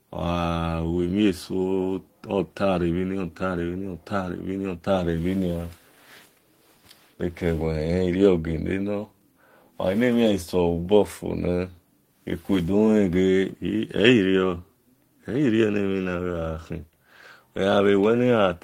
ofha lue-mhin otare bhinian otare bhi nia enekele we orio ghelenor enemhen gha ghi solobor ekuedowe ee eyerio eghawe niyan